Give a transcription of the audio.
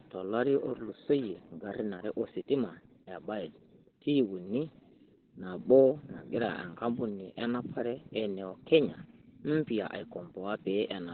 to lari otulosoyia ingarin are ositima e BYD T3, naboo nagira enkapuni enapare e Neo Kenya Mpya aikompoa pee